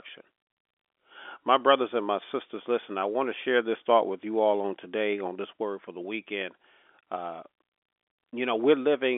My brothers and my sisters, listen, I want to share this thought with you all on today, on this word for the weekend. Uh, you know, we're living